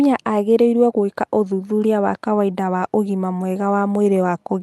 agĩrĩirũo gwĩka ũthuthuria wa kawaida wa ũgima mwega wa mwĩrĩ wa kũgĩa